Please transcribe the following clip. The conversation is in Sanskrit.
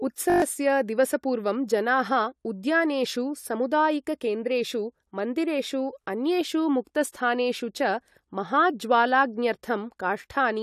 उत्सवस्य दिवसपूर्वं जनाः उद्यानेषु, सामुदायिककेन्द्रेषु, मन्दिरेषु, अन्येषु मुक्तस्थानेषु च महाज्वालाग्न्यर्थं काष्ठानि,